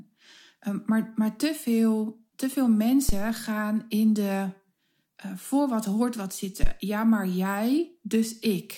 Ehm, maar maar te, veel, te veel mensen gaan in de eh, voor wat hoort wat zitten. Ja, maar jij, dus ik.